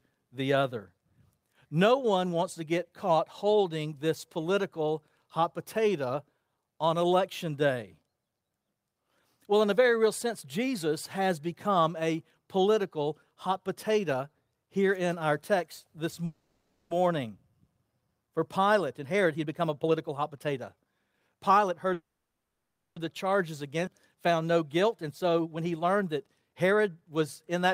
the other. No one wants to get caught holding this political hot potato on election day. Well, in a very real sense, Jesus has become a political hot potato here in our text this morning. For Pilate and Herod, he had become a political hot potato. Pilate heard the charges against found no guilt, and so when he learned that Herod was in that